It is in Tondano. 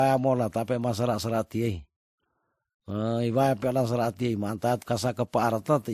waya mola tape me sera sera ti iwaya peila sera ti maantat kasa kepaare te ti